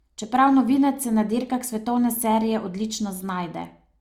Čeprav novinec, se na dirkah svetovne serije odlično znajde.